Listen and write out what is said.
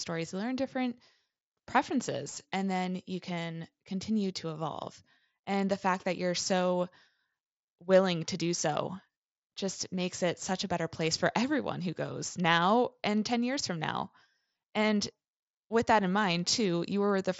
stories, you learn different preferences, and then you can continue to evolve. And the fact that you're so willing to do so just makes it such a better place for everyone who goes now and 10 years from now. And with that in mind, too, you were the